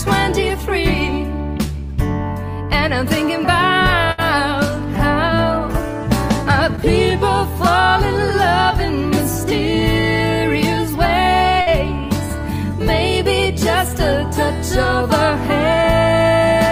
23. And I'm thinking about how our people.